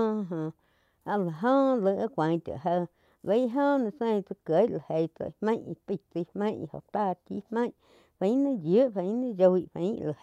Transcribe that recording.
oh áh lo jo laí cuan chá jéh baíh jo sein tsá kieg la jéi main íh paig tsái maíh íh oh tá chi maig fain ni yíu fain ni yoi jaín la